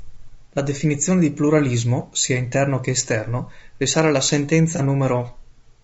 La definizione di pluralismo, sia interno che esterno, risale alla sentenza n.